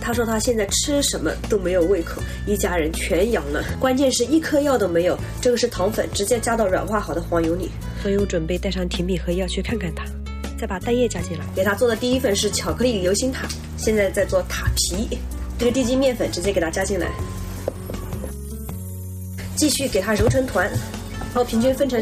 他说他现在吃什么都没有胃口，一家人全阳了，关键是，一颗药都没有。这个是糖粉，直接加到软化好的黄油里。所以我准备带上甜品和药去看看他。再把蛋液加进来，给他做的第一份是巧克力流心塔，现在在做塔皮。这个低筋面粉直接给他加进来，继续给他揉成团，然后平均分成